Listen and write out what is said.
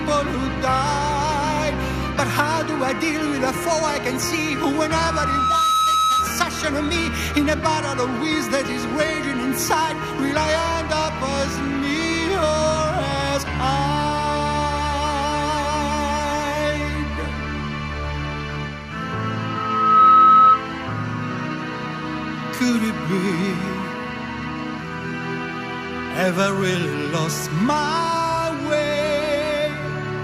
people who died. But how do I deal with a foe I can see who whenever he wants takes possession of me in a battle of wills that is raging inside? Will I could it be? Have I really lost my way?